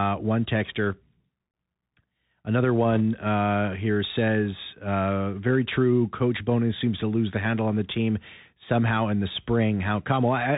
one texter. Another one uh, here says, uh, very true. Coach Bowness seems to lose the handle on the team somehow in the spring. How come? Well, I,